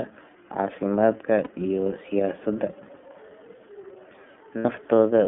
caafimaadka iyo